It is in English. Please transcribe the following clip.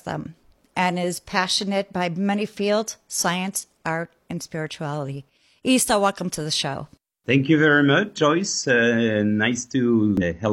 them and is passionate by many fields science, art, and spirituality. Isa, welcome to the show. Thank you very much, Joyce. Uh, nice to uh, hello,